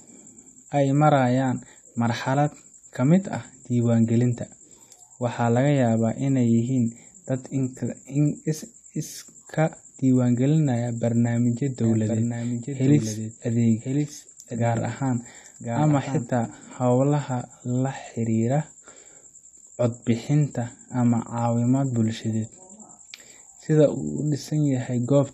ay marayaan marxalad ka mid ah diiwaangelinta waxa laga yaabaa inay yihiin dad iska diiwaangelinaya barnaamij dowladeed, helis adeeg gaar ah, ama xitaa hawlaha la xiriira codbixinta ama caawimo bulshaded. Sida uu u dhisan yahay goobta,